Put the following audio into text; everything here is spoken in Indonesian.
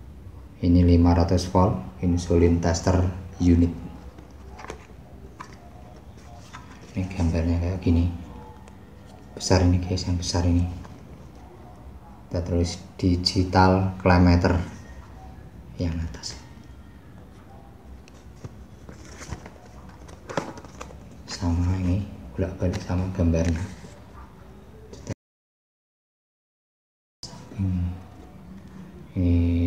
ini 500 volt insulin tester unit ini gambarnya kayak gini besar ini guys yang besar ini kita tulis digital clamp yang atas sama ini bolak balik sama gambarnya samping ini